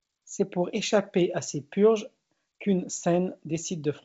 C’est pour échapper à ces purges qu’Hun Sen décide de